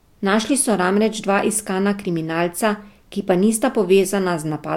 Našli so namreč dva iskana kriminalca, ki pa nista povezana z